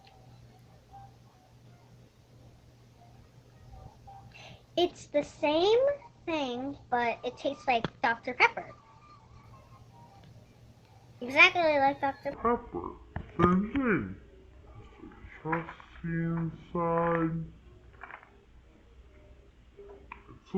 It's the same thing, but it tastes like Dr. Pepper. Exactly like Dr. Pepper. Same thing. It's a chassis inside. It's a little